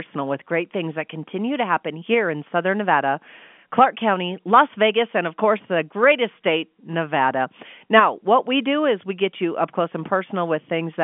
personal with great things that continue to happen here in Southern Nevada Clark County, Las Vegas, and of course, the greatest state, Nevada. Now, what we do is we get you up close and personal with things